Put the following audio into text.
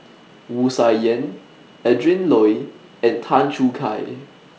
Wu Tsai Yen Adrin Loi and Tan Choo Kai